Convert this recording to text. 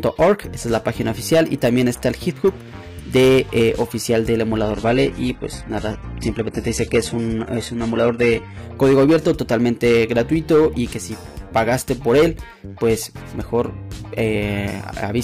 esa es la página oficial, y también está el GitHub de eh, oficial del emulador, ¿vale? Y pues nada, simplemente te dice que es un, es un emulador de código abierto totalmente gratuito y que si pagaste por él, pues mejor eh, avísale